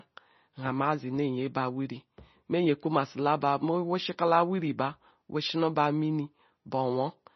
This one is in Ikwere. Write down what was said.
nhamzi yaba wiri meanyi kwo mazuli ba wushizba mini bowor